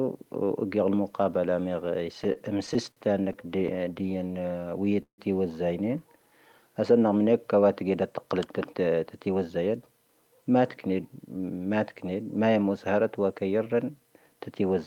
oⴳⵉⴰ ⴰⵍ ⵎⵓⵇⴰⴰⴱⴰ ⵍⴰⵎ ⵢⵉ ⵎⵙⵉⵙ ⵜⴰⵏⴰⵏ ⵏⴰ ⴽⴷⵉ ⵢⵉ ⴰⵏ ⵡⵉ ⵢⵉ ⵜⵉ ⵡⴰⵣⵣⴰⵢⵏⴻ. ⴰⵙⴰⵏ ⵏⴰ ⵎⵏⴻ ⴽⵡⴰ ⵜⴳⵉⴷⴰ ⵜⴰⵇⵉⵍⵉⵜ ⵜⵉ ⵜⵜⵉⵢⵉ ⵡⴰⵣⵣⴰⵢⴰⴷ. ⵎⴰⴰⵜⴽⵉⵏⵉⴷ, ⵎⴰⴰⵜⴽⵉⵏⵉⴷ, ⵎⴰⴰ ⵢⵉ ⵎⵡⴰⵣⴰ ⵀⴰⵔⴻⵜ ⵡⴰ ⴽⵢⴰ ⵉⵔⴰⵏ ⵜⵉ ⵜⵜⵉⵢⵉ